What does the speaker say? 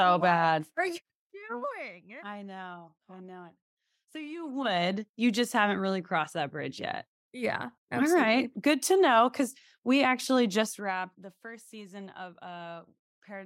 so bad. Are you doing? I know. I know it. So you would, you just haven't really crossed that bridge yet. Yeah. Absolutely. All right. Good to know because we actually just wrapped the first season of a